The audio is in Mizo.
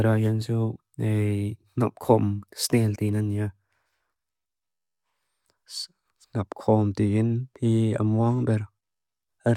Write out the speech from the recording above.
ra yon tsu napkom sneel tina nia. Napkom tijin pii amuong be ra. Ara